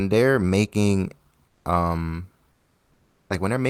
they're making um like when they're